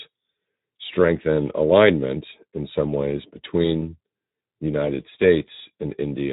strengthen alignment in some ways between the United States and India.